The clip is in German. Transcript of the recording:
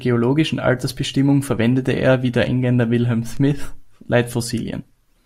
geologischen Altersbestimmung verwendete er wie der Engländer William Smith Leitfossilien.